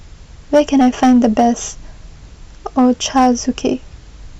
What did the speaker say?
where can I find the best Ochazuke